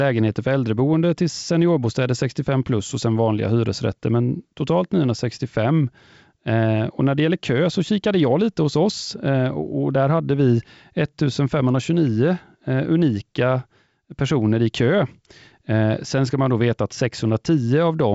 lägenheter för äldreboende till seniorbostäder 65 plus och sen vanliga hyresrätter, men totalt 965. Eh, och när det gäller kö så kikade jag lite hos oss eh, och, och där hade vi 1529 eh, unika personer i kö. Eh, sen ska man då veta att 610 av dem